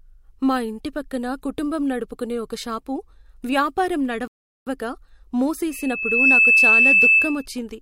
మా ఇంటి పక్కన కుటుంబం నడుపుకునే ఒక షాపు, వ్యాపారం నడవక, మూసేసినప్పుడు నాకు చాలా దుఃఖమొచ్చింది.